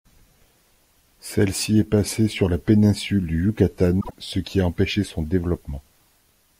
Celle-ci est passée sur la péninsule du Yucatán ce qui a empêché son développement.